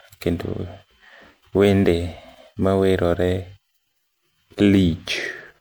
kendo wende mawerore lich,